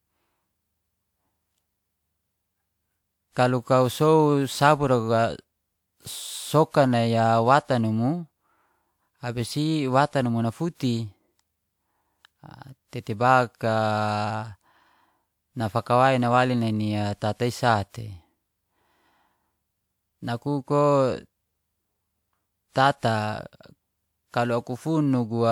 kalau kau sow sabur ra ga soka nai a watan numu abis i watan numu nafuti?"Tete ba nafakawai nawali nai ni tata i sate. Nakuk o "tata, kalau aku fun nugu